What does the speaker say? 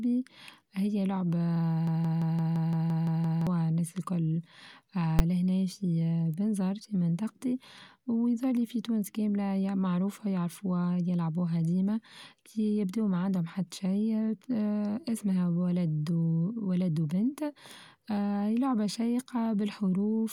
هي لعبة نلعبوها الناس الكل اللى هنا في بنزرتي منطقتي وذارلى في تونس كاملة معروفة يعرفوها يلعبوها ديما كي يبدو ما عندهم حتى شي أسمها ولد-ولد وبنت اه لعبة شيقة بالحروف